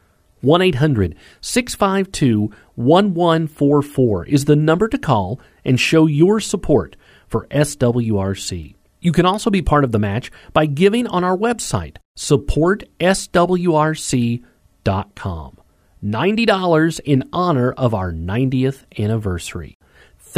1 800 652 1144 is the number to call and show your support for SWRC. You can also be part of the match by giving on our website, supportswrc.com. $90 in honor of our 90th anniversary.